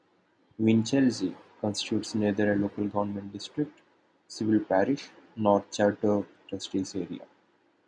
Winchelsea constitutes neither a local government district, civil parish nor charter trustees area.